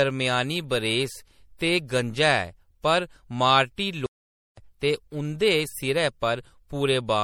दरम्यानी बरेस ते गंजा ऐ, पर मार्टी ते उंʼदे सिरै पर पूरे बाल